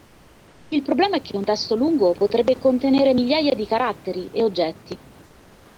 Il problema è che un testo lungo potrebbe contenere migliaia di caratteri, e oggetti.